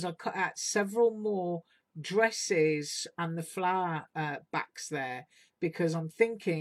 I cut out several more dresses and the flower uh, backs there because I'm thinking